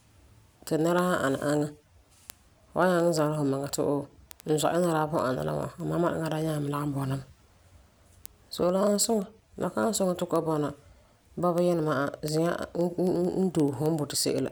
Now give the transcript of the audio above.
ti nɛra san ana aŋa, fu wan zala fumiŋa ti oh, n zɔ ina daa pugum ana la ŋwana amaa mam la eŋa daa nyaŋɛ lagum bɔna mɛ. So la ani suŋa. La ka ani suŋa ti fu kɔ'ɔm bɔna bɔbɔyinɛ ma'a zi'an n n doose fum n boti se'em la.